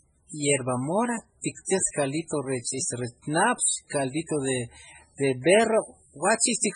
yerbamora xtiktij kaldito de napx kaldito de berro wachi'xtkriq